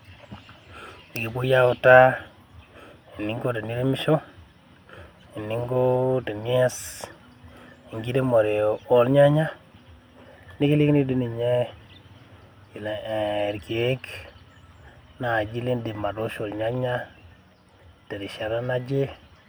ekipoi autaa eninko teniremisho, eninko tenias enkiremore ornyanya nikilikini di ninye irkiek lindim atoosho irnyanya terishata naje